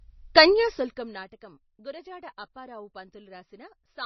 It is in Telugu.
కన్యాశుల్కం నాటకం గురజాడ అప్పారావు పంతులు రాసిన